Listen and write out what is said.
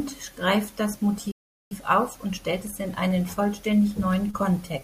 greift das Motiv auf und stellt es in einen vollständig neuen Kontext.